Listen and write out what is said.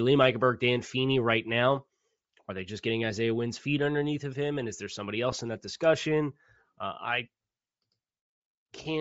Lee Eichenberg, Dan Feeney right now. Are they just getting Isaiah Wynn's feet underneath of him? And is there somebody else in that discussion? Uh, I can't